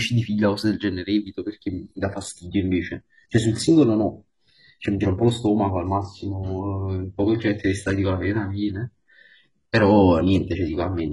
di fila o cose del genere, evito perché mi dà fastidio invece. Cioè sul singolo no, cioè mi tiro un po' lo stomaco al massimo, eh, poi quel gente di stare dico la verità, mi viene. Però niente, cioè dico amen.